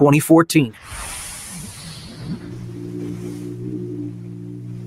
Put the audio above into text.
2014.